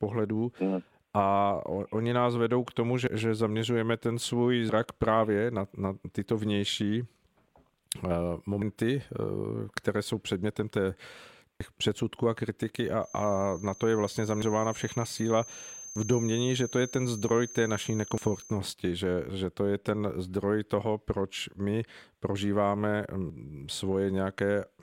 pohledů hmm. a oni nás vedou k tomu, že, že zaměřujeme ten svůj zrak právě na, na tyto vnější Eh, momenty, eh, které jsou předmětem té, těch předsudků a kritiky a, a na to je vlastně zaměřována všechna síla v domění, že to je ten zdroj té naší nekomfortnosti, že, že to je ten zdroj toho, proč my prožíváme mm, svoje nějaké